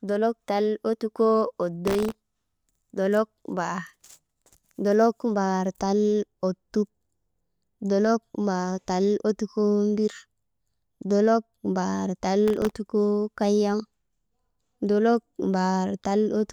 dolok tal ottukoo oddoy, dolok mbaar tal ottuk, dolok mbaar tal ottukoo mbir, dolok mbaar tal ottukoo kayaŋ, dolok mbaar tal